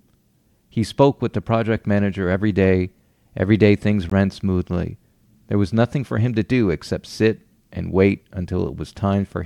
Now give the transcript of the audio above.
He spoke with the project manager every day. Every day things ran smoothly. There was nothing for him to do except sit and wait until it was time for